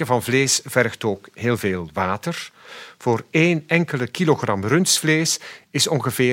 van vlees vergt ook heel veel water. Voor één enkele kilogram rundvlees is ongeveer